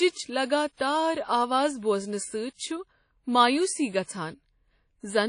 لگاتار آواز بوزنہٕ سۭتۍ چھ مایوسی گژھان، زن